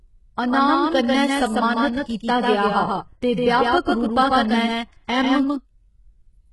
अनाम कन्नै सम्मानत कीता गेआ हा ते ब्यापक रूपा कन्नै ऐम्म.